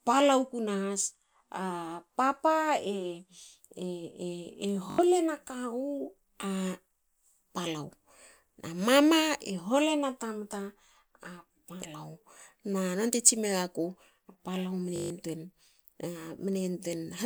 palau kunahas. e papa e holena kawu a palau. a mama e holena tamta palau. nonte tsi megaku palau mne yantuein mne yantuein